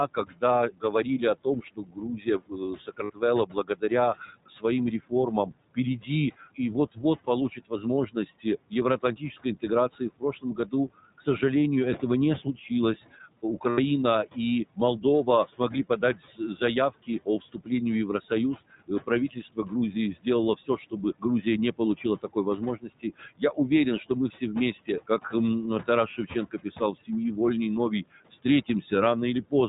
когда говорили о том, что Грузия, э, Сакартвела, благодаря своим реформам впереди и вот-вот получит возможности евроатлантической интеграции. В прошлом году, к сожалению, этого не случилось. Украина и Молдова смогли подать заявки о вступлении в Евросоюз. Э, правительство Грузии сделало все, чтобы Грузия не получила такой возможности. Я уверен, что мы все вместе, как Тарас Шевченко писал в «Семье вольней новей», встретимся рано или поздно